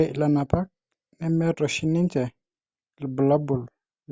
ilanapak nemmeta oshi ninche irbulabol